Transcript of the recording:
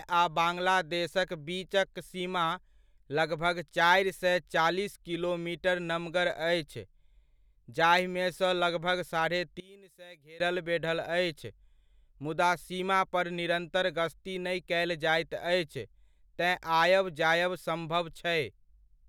आ बांग्लादेशक बीचक सीमा लगभग चारि सए चालीस किलोमीटर नमगर अछि, जाहिमेसँ लगभग साढ़े तीन सए घेरल बेढ़ल अछि, मुदा सीमा पर निरन्तर गश्ती नहि कयल जाइत अछि, तेँ आयब जायब सम्भव छै।